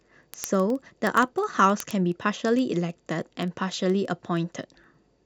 so the Upper House can be partially elected and partially appointed